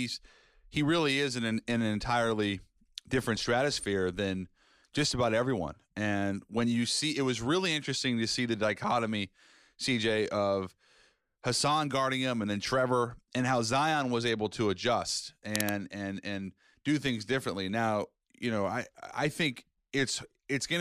He's he really is in an, in an entirely different stratosphere than just about everyone. And when you see, it was really interesting to see the dichotomy, CJ, of Hassan guarding him and then Trevor, and how Zion was able to adjust and and and do things differently. Now, you know, I I think it's it's going